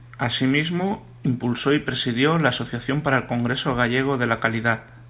Asimismo, impulsó y presidió la Asociación para el Congreso Gallego de la Calidad.